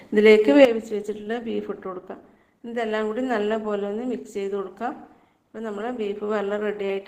ഇതിലേക്ക് വേവിച്ച് വെച്ചിട്ടുള്ള ബീഫ് ഇട്ട് കൊടുക്കുക ഇതെല്ലാം കൂടി നല്ലപോലെ ഒന്ന് മിക്സ് ചെയ്ത് കൊടുക്കാം ഇപ്പോൾ നമ്മൾ ബീഫ് വെള്ളം റെഡി ആയിട്ടുണ്ട്